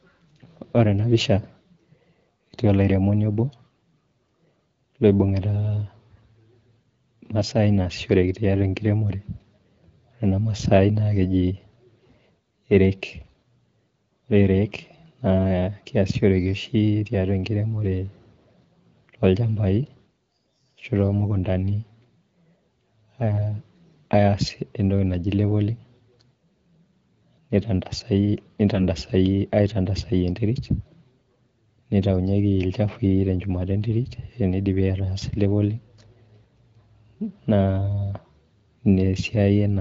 Ore ena pisha netii olairemoni obo, oibungita emasaai naasishoreki tenkiremore, ena masaai naa keji ereek, ore ereek naa keyasishoreki oshi, tiatua enkiremore olchampai ashu too mukuntani, asie entoki naji leveling nitantasae, aitantasayie enterit, nitayu yeki ilchafui. Tenchumata enterit teneidipi ataasie leveling naa Ina esiai ena.